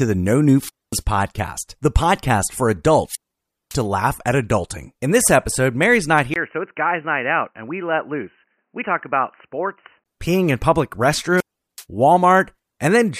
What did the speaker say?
the No New podcast, the podcast for adults to laugh at adulting. In this episode, Mary's not here, so it's guys' night out and we let loose. We talk about sports, peeing in public restrooms, Walmart, and then